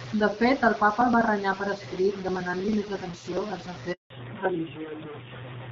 De fet, el Papa el va renyar per escrit demanant-li més atenció als afers religiosos.